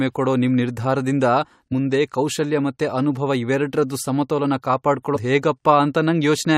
ಕೊಡೋ ನಿಮ್ ನಿರ್ಧಾರದಿಂದ ಮುಂದೆ ಕೌಶಲ್ಯ ಮತ್ತೆ ಅನುಭವ ಇವೆರಡ್ರದ್ದೂ ಸಮತೋಲನ ಕಾಪಾಡ್ಕೊಳೋದ್ ಹೇಗಪ್ಪ ಅಂತ ನಂಗ್ ಯೋಚ್ನೆ